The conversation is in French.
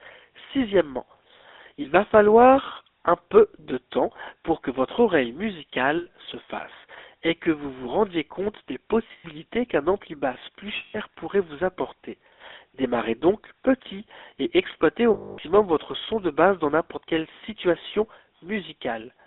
Sixièmement, il va falloir un peu de temps pour que votre oreille musicale se fasse et que vous vous rendiez compte des possibilités qu'un ampli basse plus cher pourrait vous apporter. Démarrez donc petit et exploitez au maximum votre son de basse dans n'importe quelle situation musicale.